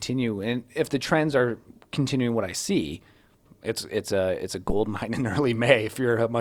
continue and if the trends are continuing what I see, it's it's a it's a gold mine in early May if you're a